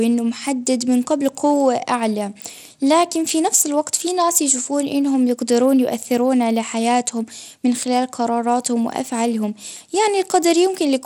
،وإنة محدد من قبل قوة أعلي، لكن في نفس الوقت في ناس يشوفون إنهم يقدرون يؤثرون علي حياتهم من خلال قراراتهم وأفعالهم، يعني القدر يمكن